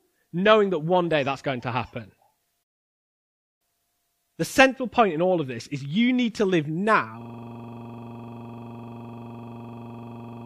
knowing that one day that's going to happen? The central point in all of this is you need to live now